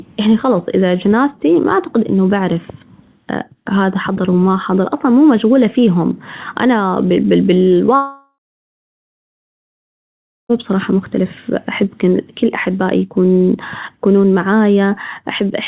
يعني خلص إذا جنازتي ما أعتقد إنه بعرف هذا حضر وما حضر، أصلاً مو مشغولة فيهم أنا بالواقع بصراحة مختلف، أحب كل أحبابي يكون يكونون معايا، أحب